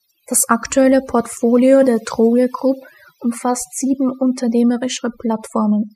Das aktuelle Portfolio der Droege Group umfasst sieben unternehmerische Plattformen.